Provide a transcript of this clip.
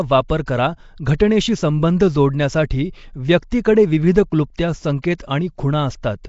वापर करा घटनेशी संबंध जोडण्यासाठी व्यक्तीकडे विविध क्लृप्त्या संकेत आणि खुणा असतात.